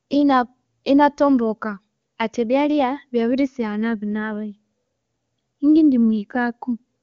ina- inathoboka, athi ebyalya byabirisiha nabinabi, ingindi muhikaku